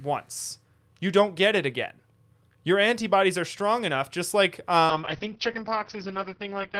once. You don't get it again your antibodies are strong enough. Just like um, I think chickenpox is another thing like